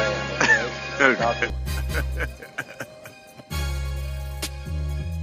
That's one.